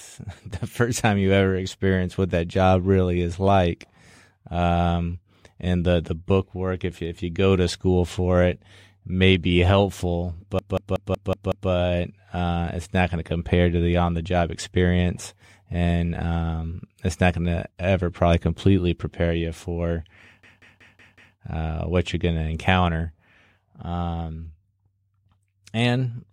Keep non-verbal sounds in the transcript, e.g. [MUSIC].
[LAUGHS] the first time you ever experience what that job really is like. Um, and the, the book work, if you, if you go to school for it, may be helpful, but uh, it's not going to compare to the on the job experience. And um, it's not going to ever probably completely prepare you for uh, what you're going to encounter. Um, and,